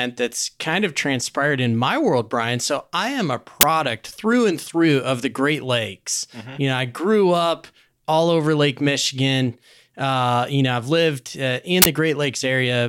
that's kind of transpired in my world, Brian. So, I am a product through and through of the Great Lakes. Mm-hmm. You know, I grew up all over Lake Michigan. Uh, you know, I've lived uh, in the Great Lakes area